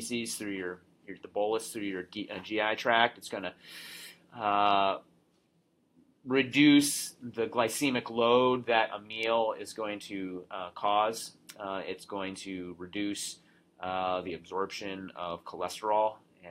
feces through your your, the bolus through your uh, GI tract. It's going to uh, reduce the glycemic load that a meal is going to uh, cause. Uh, it's going to reduce uh, the absorption of cholesterol